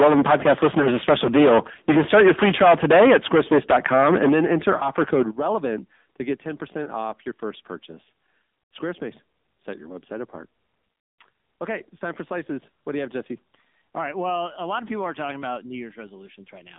relevant podcast listeners a special deal. You can start your free trial today at squarespace.com and then enter offer code relevant to get 10% off your first purchase. Squarespace, set your website apart. Okay, it's time for slices. What do you have, Jesse? All right. Well, a lot of people are talking about New Year's resolutions right now,